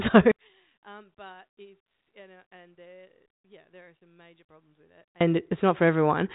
so. Um, but it's and, uh, and there yeah there are some major problems with it, and it's not for everyone.